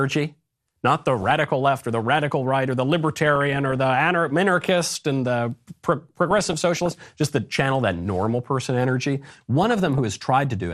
energy not the radical left or the radical right or the libertarian or the anarchist and the pro- progressive socialist, just to channel that normal person energy. One of them who has tried to do